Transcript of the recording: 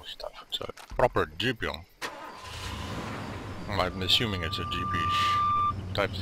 of stuff. It's a proper jeepion. I'm assuming it's a GP type